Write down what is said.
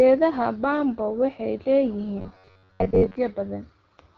Geedaha bambo waxay leeyihiin adeegyo badan.